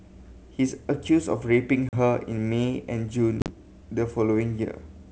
he's accused of raping her in May and June the following year